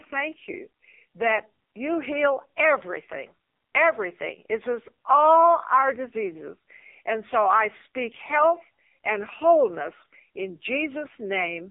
thank you that you heal everything. Everything. It says all our diseases. And so I speak health and wholeness in Jesus' name.